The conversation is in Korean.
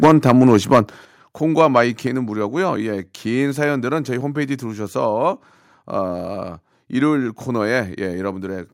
단문 50원 콩과 마이키는 무료고요. 예, 긴 사연들은 저희 홈페이지 들어오셔서 어, 일요일 코너에 예, 여러분들의